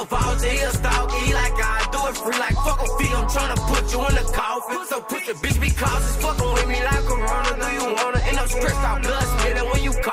vulture, he a stalker. He like, I do it free, like fuck a fee. I'm tryna put you in the coffin. So put your bitch, be cautious. Fuckin' with me like Corona. Do you wanna? And I'm stressed out, blood spitting when you